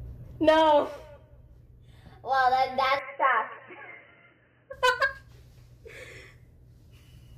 No. Well, then that sucks.